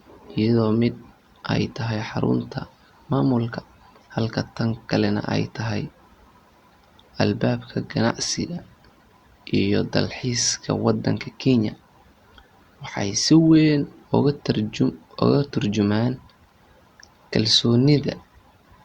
iyadoo mid ay tahay xarunta maamulka halka tan kalena ay tahay albaabka ganacsiga iyo dalxiiska Kenya. Waxay si weyn uga tarjumaan kalsoonida